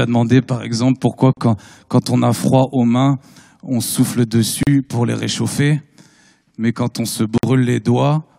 demandé, par exemple, pourquoi quand on a froid aux mains, on souffle dessus pour les réchauffer mais quand on se brûle les doigts,